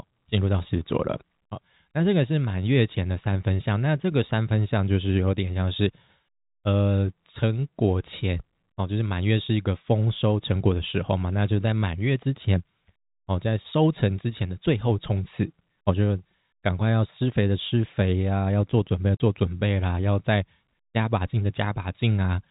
进入到狮子座了。啊。那这个是满月前的三分相，那这个三分相就是有点像是呃成果前哦，就是满月是一个丰收成果的时候嘛，那就在满月之前哦，在收成之前的最后冲刺，我就赶快要施肥的施肥呀，要做准备做准备啦，要再加把劲的加把劲啊，